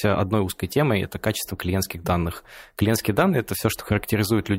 одной узкой темой, это качество клиентских данных. Клиентские данные – это все, что характеризует